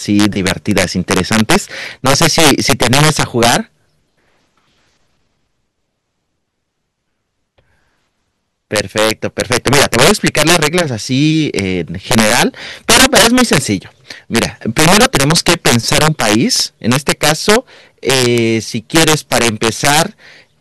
así divertidas, interesantes. No sé si, si te animes a jugar. Perfecto, perfecto. Mira, te voy a explicar las reglas así eh, en general, pero es muy sencillo. Mira, primero tenemos que pensar un país. En este caso, eh, si quieres para empezar,